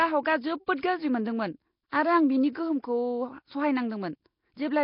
ग्राहकआ जोबोद गाज्रि मोनदोंमोन आरो आं बेनि गोहोमखौ सहायनांदोंमोन जेब्ला